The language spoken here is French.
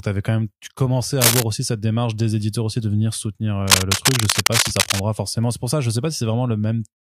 t'avais quand même, tu commençais à voir aussi cette démarche des éditeurs aussi de venir soutenir le truc. Je sais pas si ça prendra forcément. C'est pour ça, je sais pas si c'est vraiment le même